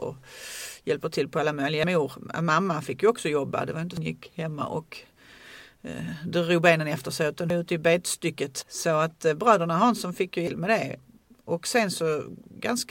och hjälper till på alla möjliga, mor. Mamma fick ju också jobba. Det var inte gick hemma och eh, drog benen efter sig utan ju ute i betstycket. Så att eh, bröderna Hansson fick ju till med det. Och sen så ganska